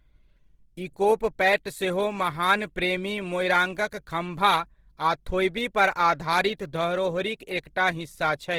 इकोप पैट सेहो महान प्रेमी मोइराङ्गक खम्भा आ थोइबी पर आधारित धरोहरिक एकटा हिस्सा छै।